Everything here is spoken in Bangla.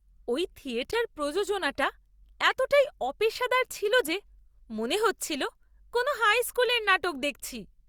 ওই থিয়েটার প্রযোজনাটা এতটাই অপেশাদার ছিল যে মনে হচ্ছিল কোনো হাই স্কুলের নাটক দেখছি!